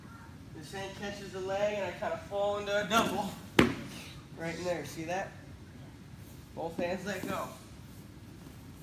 This hand catches the leg and I kind of fall into a double. Right in there, see that? Both hands let go.